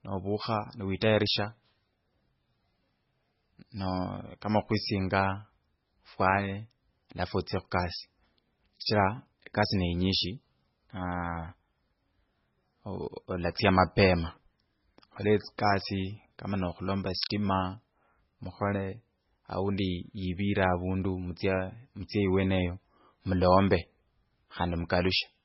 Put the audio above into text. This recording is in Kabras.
novukha niwatayarisha no kama khwisinga ofwale alafu otsie khukasi shinjira ekasi ne inyishi eee. Olatsia mapema khole tsikasi kama nokhulomba olombe khandi mukalushe.